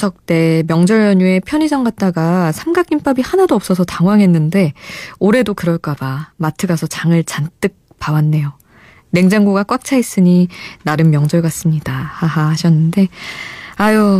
추석 때 명절 연휴에 편의점 갔다가 삼각김밥이 하나도 없어서 당황했는데 올해도 그럴까봐 마트 가서 장을 잔뜩 봐왔네요. 냉장고가 꽉 차 있으니 나름 명절 같습니다. 하하 하셨는데 아유